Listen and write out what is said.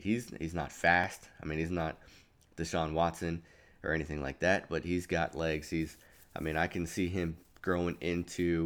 He's he's not fast. I mean, he's not Deshaun Watson or anything like that, but he's got legs. He's I mean, I can see him growing into